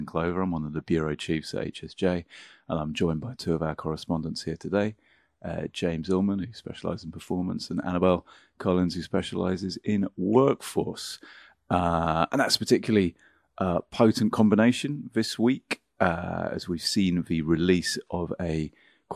Clover. I'm one of the bureau chiefs at HSJ, and I'm joined by two of our correspondents here today: uh, James Illman, who specialises in performance, and Annabelle Collins, who specialises in workforce. Uh, and that's a particularly uh, potent combination this week, uh, as we've seen the release of a